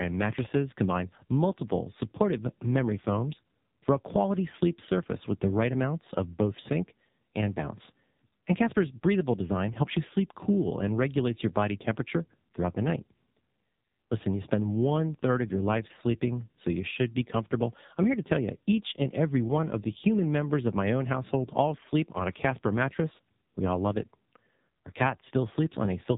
brand mattresses combine multiple supportive memory foams for a quality sleep surface with the right amounts of both sink and bounce. And Casper's breathable design helps you sleep cool and regulates your body temperature throughout the night. Listen, you spend one third of your life sleeping, so you should be comfortable. I'm here to tell you each and every one of the human members of my own household all sleep on a Casper mattress. We all love it. Our cat still sleeps on a filthy